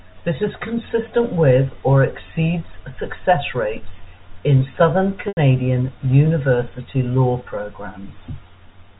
This is consistent with or exceeds success rates in southern Canadian university law programs.